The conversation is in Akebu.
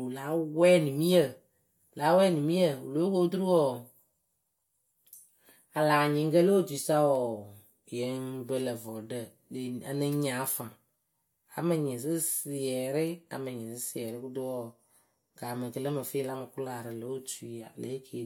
wɨ láa wɛɛ nimiyǝ, láa wɛɛ nimiyǝ wɨ lóo ku oturu wɔɔ, alaanyɩŋkǝ lo otuisa wɔɔ, yɨŋ pǝ lǝ̈ vɔɖǝ, le a nɨŋ nyɩŋ a faŋ. Áa mɨ nyɩŋ sɨsiɛrɩ, áa mɨ nyɩŋ sɨsiɛrɩ, kɨto wɔɔ, wɨ kaamɨ kɨ lǝ mɨ fɨ yɨ la mɨ kʊla rɨ lǒ otui, lě